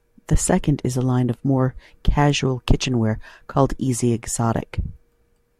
The second is a line of more casual kitchenware called Easy Exotic.